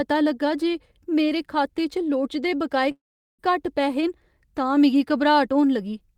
पता लग्गा जे मेरे खाते च लोड़चदे बकाए घट्ट पैहे न तां मिगी घबराट होन लगी।